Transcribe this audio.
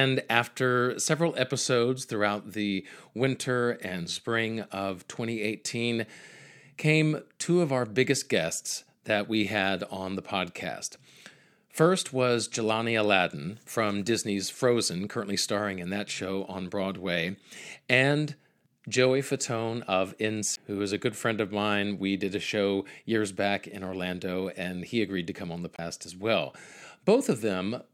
after several episodes throughout the winter and spring of 2018, came two of our biggest guests that we had on the podcast. First was Jelani Alladin from Disney's Frozen, currently starring in that show on Broadway, and Joey Fatone of NSYNC, who is a good friend of mine. We did a show years back in Orlando, and he agreed to come on the podcast as well. Both of them